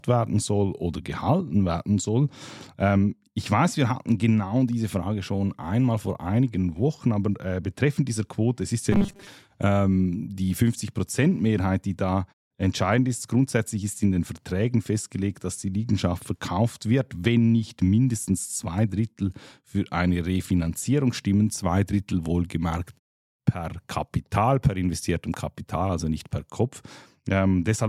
werden soll oder gehalten werden soll. Ähm, ich weiß, wir hatten genau diese Frage schon einmal vor einigen Wochen, aber äh, betreffend dieser Quote, es ist ja nicht ähm, die 50%-Mehrheit, die da entscheidend ist. Grundsätzlich ist in den Verträgen festgelegt, dass die Liegenschaft verkauft wird, wenn nicht mindestens zwei Drittel für eine Refinanzierung stimmen, zwei Drittel wohlgemerkt per Kapital, per investiertem Kapital, also nicht per Kopf. Ähm, deshalb